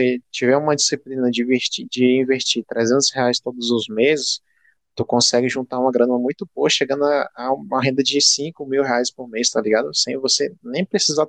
tiver uma disciplina de investir, de investir 300 reais todos os meses, tu consegue juntar uma grana muito boa, chegando a, a uma renda de cinco mil reais por mês, tá ligado? Sem você nem precisar